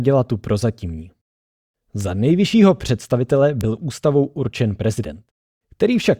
tu prozatímní. Za nejvyššího představitele byl ústavou určen prezident, který však